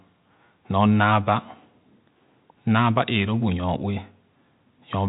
nor naaba eeloo bu nyoue nyobee